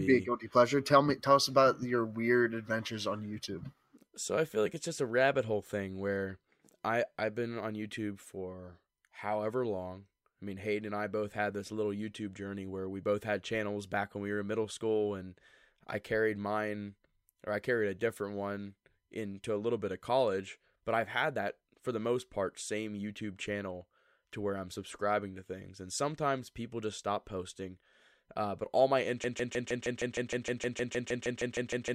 be. be. a guilty pleasure. Tell me, tell us about your weird adventures on YouTube. So I feel like it's just a rabbit hole thing where I I've been on YouTube for however long. I mean, Hayden and I both had this little YouTube journey where we both had channels back when we were in middle school, and I carried mine or I carried a different one into a little bit of college, but I've had that for the most part same YouTube channel to where I'm subscribing to things. And sometimes people just stop posting, uh, but all my interests